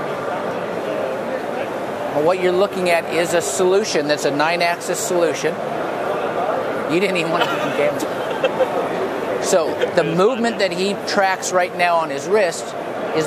What you're looking at is a solution that's a nine-axis solution. You didn't even want to do the camera. So the movement that he tracks right now on his wrist is